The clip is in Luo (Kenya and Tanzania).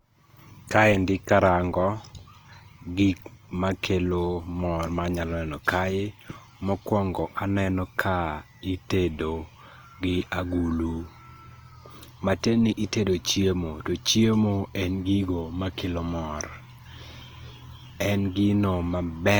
Kaendi karango gik ma kelo mor manyalo neno kae. Mokuongo aneno ka itedo gi agulu. Matieni itedo chiemo, to chiemo en gigo makelo mor. En gino maber